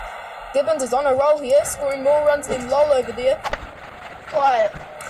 Gibbons is on a roll here, scoring more runs than LOL over there. Quiet.